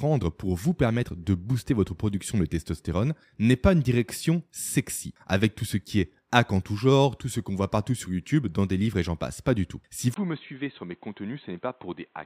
prendre pour vous permettre de booster votre production de testostérone n'est pas une direction sexy, avec tout ce qui est hack en tout genre, tout ce qu'on voit partout sur YouTube, dans des livres et j'en passe, pas du tout. Si vous me suivez sur mes contenus, ce n'est pas pour des hacks,